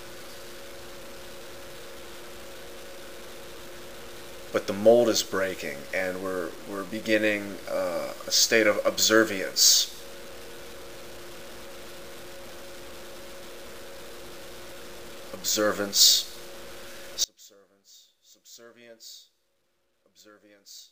But the mold is breaking, and we're, we're beginning uh, a state of observance. Observance,